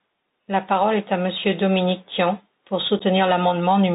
La parole est à Monsieur Dominique Tian, pour soutenir l’amendement